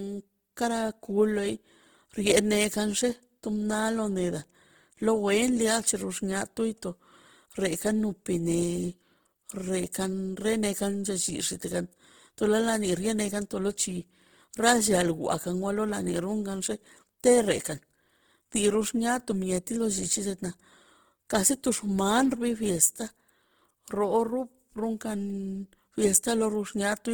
pues kwagan ro runkan fiesta lo run xnia tu